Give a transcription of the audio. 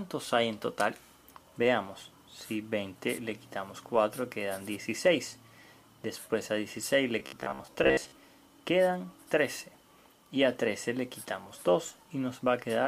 ¿Cuántos hay en total? Veamos, si 20 le quitamos 4 quedan 16. Después a 16 le quitamos 3, quedan 13. Y a 13 le quitamos 2 y nos va a quedar